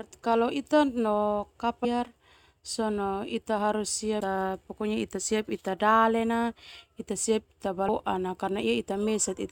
Kalo ita no kapal layar ita siap ita dale na ita siap ita baloa na karna ita mesan